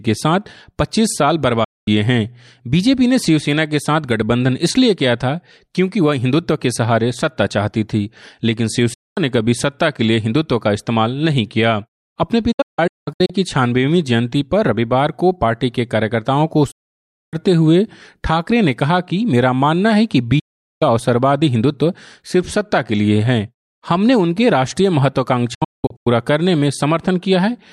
के साथ 25 साल बर्बाद किए हैं बीजेपी ने शिवसेना के साथ गठबंधन इसलिए किया था क्योंकि वह हिंदुत्व के सहारे सत्ता चाहती थी लेकिन शिवसेना ने कभी सत्ता के लिए हिंदुत्व का इस्तेमाल नहीं किया अपने पिता बाल ठाकरे की छानबीवी जयंती पर रविवार को पार्टी के कार्यकर्ताओं को करते हुए ठाकरे ने कहा कि मेरा मानना है कि का अवसरवादी हिंदुत्व सिर्फ सत्ता के लिए है हमने उनके राष्ट्रीय महत्वाकांक्षाओं को पूरा करने में समर्थन किया है